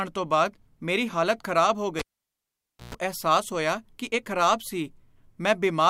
ਤੋਂ ਬਾਅਦ ਮੇਰੀ ਹਾਲਤ ਖ਼ਰਾਬ ਹੋ ਗਈ ਅਹਿਸਾਸ ਹੋਇਆ ਕਿ ਇਹ ਖ਼ਰਾਬ ਸੀ। ਮੈਂ ਬਿਮਾਰ